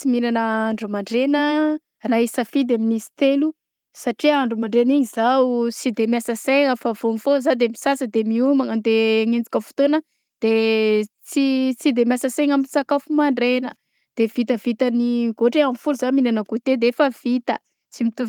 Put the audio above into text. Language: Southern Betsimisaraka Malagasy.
tsy mihignana andro mandraigna ra isafidy amin'izy telo satria andro mandraigny igny zaho sy de miasa saigna fa vao mifoha za de misasa de miomagna de mandeha manenjika fotoagna de tsy tsy de miasa saigna amy sakafo mandraigna de vitavita ny ôhatra hoe amin'ny folo za mihinana gouté de efa vita; tsy mitovy